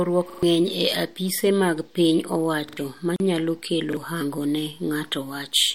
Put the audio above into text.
Lawruok ng'eny e apise mag piny owacho manyalo kelo hango ne ng'ato wach.